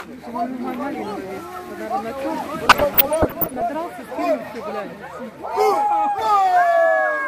Надрался с пылью, блядь. Да?